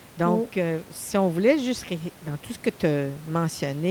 Mm. Donc, euh, si on voulait juste, dans tout ce que tu as mentionné,